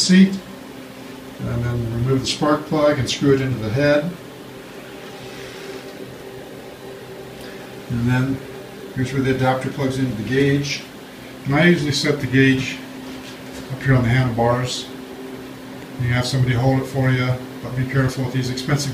seat and then remove the spark plug and screw it into the head. And then here's where the adapter plugs into the gauge. And I usually set the gauge up here on the handlebars. You have somebody hold it for you, but be careful with these expensive